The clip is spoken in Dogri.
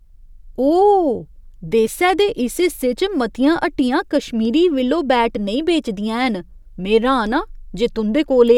ओह् ! देसै दे इस हिस्से च मतियां हट्टियां कश्मीरी विलो बैट नेईं बेचदियां हैन। में र्‌हान आं जे तुं'दे कोल